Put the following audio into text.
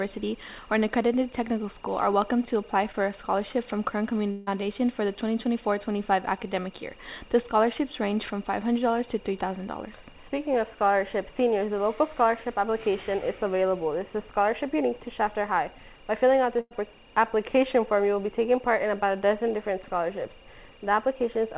university, or an accredited technical school are welcome to apply for a scholarship from Kern Community Foundation for the 2024-25 academic year. The scholarships range from $500 to $3,000. Speaking of scholarships, seniors, the local scholarship application is available. This is a scholarship unique to Shafter High. By filling out this application form, you will be taking part in about a dozen different scholarships. The applications